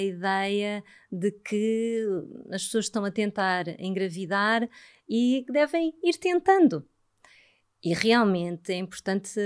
ideia de que as pessoas estão a tentar engravidar e devem ir tentando. E realmente é importante